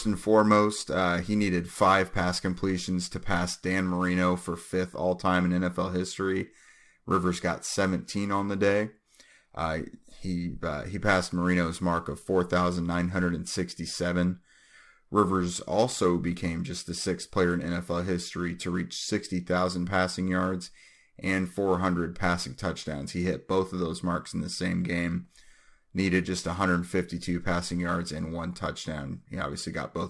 and foremost, uh, he needed five pass completions to pass Dan Marino for fifth all time in NFL history. Rivers got 17 on the day. Uh, he uh, he passed Marino's mark of 4,967. Rivers also became just the sixth player in NFL history to reach 60,000 passing yards and 400 passing touchdowns. He hit both of those marks in the same game. Needed just 152 passing yards and one touchdown. He obviously got both